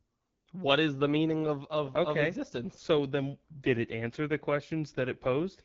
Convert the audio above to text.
what is the meaning of, of, okay. of existence. So then did it answer the questions that it posed?